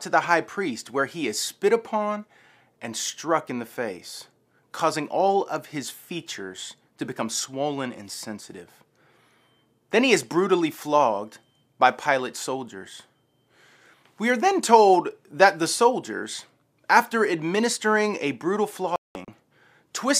to the high priest, where he is spit upon and struck in the face, causing all of his features to become swollen and sensitive. Then he is brutally flogged by Pilate's soldiers. We are then told that the soldiers, after administering a brutal flogging, twist